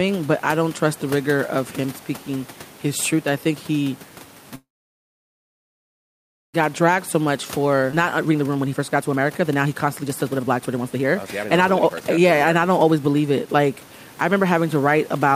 but I don't trust the rigor of him speaking his truth. I think he got dragged so much for not uh, reading the room when he first got to America, then now he constantly just says whatever Black Twitter wants to hear. Oh, see, I and I don't, yeah, and I don't always believe it. Like I remember having to write about